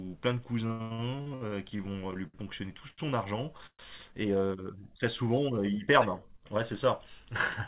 ou plein de cousins euh, qui vont euh, lui ponctionner tout son argent et euh, très souvent euh, ils perdent. Ouais, c'est ça.